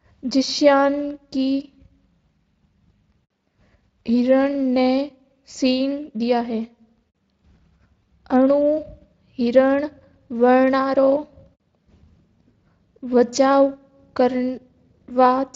जस्यान के हिरण ना सींग देया हा अनु हिरण अना रो बचाव कर सका